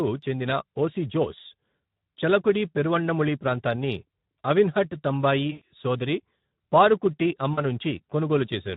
చెందిన ఓసి జోస్, చలకుడి పెరువన్నముళి ప్రాంతాన్ని అవిన్హట్ తంబాయి సోదరి పారుకుట్టి అమ్మ నుంచి కొనుగోలు చేశారు.